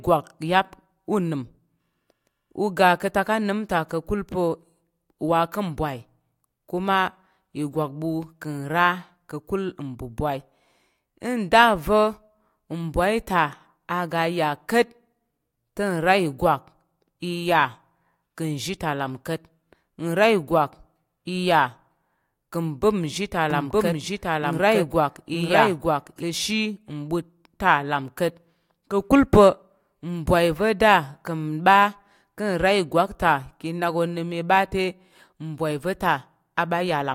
igwak yap unəm uga ka̱ atak anəm ta ka̱kul pa̱ uwa kan bwai kuma igwak bu kan ra kakul nbobwai ndave nbwai ta aga iya ka̱t təm nra ìgwak iya ka̱ nzhi ta le ka̱t nra ìgwak iya ka̱ bəp nzhi ta là n ka̱t nra ìgwak iya ka̱ shi mbut ta lam ka̱t ka̱kul pa̱ mbwai va̱ nda ka̱ ɓa ka̱ nra ìgwak ta ka̱ nak unəm i ɓa te mbwai va̱ ta a ɓa ya là